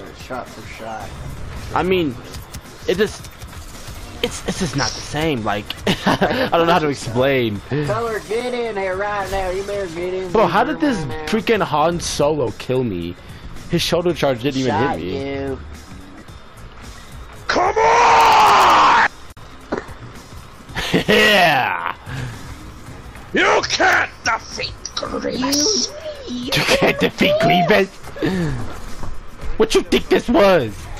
shot for shot. I mean, it just it's it's just not the same. Like I don't know how to explain. get in here right now. You better get in. Bro, how did this right freaking Han Solo kill me? His shoulder charge didn't even hit me. You. Come on! yeah. You can't defeat Grievous. You, can't defeat Grievous. What you think this was?